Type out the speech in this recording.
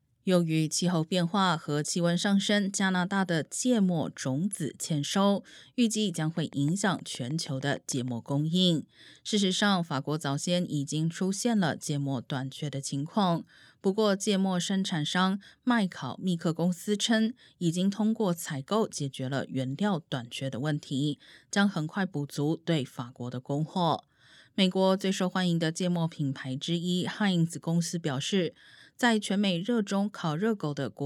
由于气候变化和气温上升，加拿大的芥末种子欠收，预计将会影响全球的芥末供应。事实上，法国早先已经出现了芥末短缺的情况。不过，芥末生产商麦考密克公司称，已经通过采购解决了原料短缺的问题，将很快补足对法国的供货。美国最受欢迎的芥末品牌之一 Heinz 公司表示。在全美热衷烤热狗的国